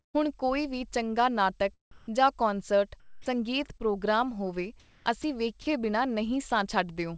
ਹੁਣ ਕੋਈ ਵੀ ਚੰਗਾ ਨਾਟਕ ਜਾਂ ਕਨਸਰਟ (ਸੰਗੀਤਪਰੋਗ੍ਰਾਮ ) ਹੋਵੇ, ਅਸੀਂ ਵੇਖੇ ਬਿਨਾਂ ਨਹੀਂ ਸਾਂ ਛੱਡਦਿਓ.